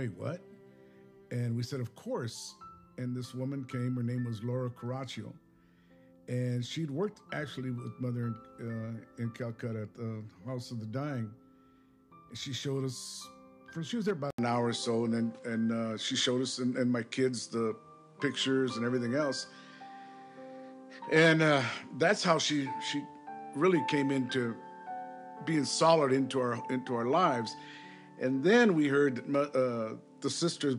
What? And we said, "Of course." And this woman came. Her name was Laura Caraccio and she'd worked actually with Mother in, uh, in Calcutta at the House of the Dying she showed us. For, she was there about an hour or so, and then and uh, she showed us and, and my kids the pictures and everything else. And uh, that's how she she really came into being solid into our into our lives. And then we heard that uh, the sisters